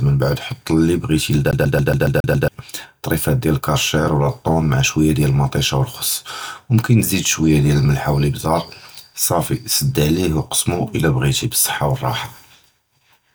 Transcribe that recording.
מִנְּבַּעְד חַטִּי אֶל-לִיּ בְּגִ'ת לִדָاخֵל, טְרִיפַּאת דִיָּאל אֶל-קַאשִיר אוּ אֶל-טּוּן עִם שׁוּיָּא דִּיָּאל אֶל-מַאטִישָה וְאֶל-חַס, יִכַּדַּר תְּזִיף שׁוּיָּא דִּיָּאל אֶל-מֶלְח וְלִבְּזָּאר, סַפִּי, סַד עָלֵיהּ וְקַסְּמּוּ אִלָּא בְּגִ'ת, בְּצַחָה וְרָרַחָה.